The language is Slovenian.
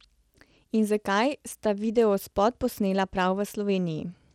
In zakaj sta videospot posnela prav v Sloveniji?